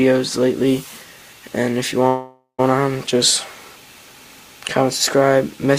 videos lately, and if you want going on, just comment, subscribe,